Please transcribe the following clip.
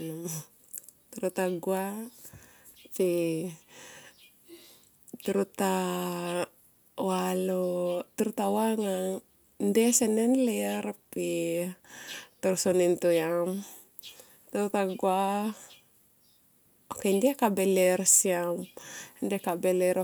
Toro ta gua per toro tava anga nde senenler per toro soni toyam. Toro ta gua ok nde ka be ler siam. Nde kabeler